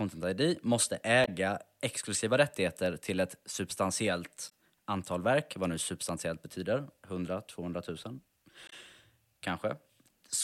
content-id måste äga exklusiva rättigheter till ett substantiellt antal verk, vad nu substantiellt betyder, 100, 200 000 kanske.